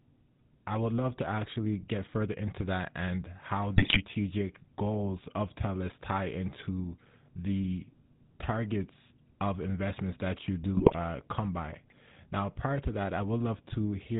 I would love to actually get further into that and how the strategic goals of Telus tie into the targets of investments that you do uh, come by. Now, prior to that, I would love to